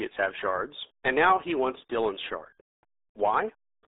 have shards, and now he wants Dylan's shard. Why?